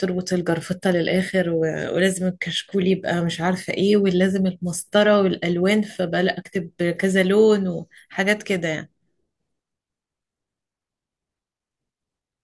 بتربط الجرفطه للاخر و... ولازم الكشكول يبقى مش عارفه ايه ولازم المسطره والالوان فبقى لا اكتب كذا لون وحاجات كده يعني